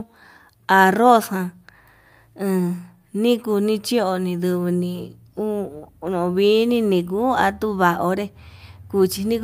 arroz ján en nikuni xhio nkuni, uu nuvini niguu atuu va'a onre cuchi nikuu